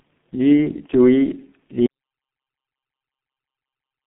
Yu Zhuye Lim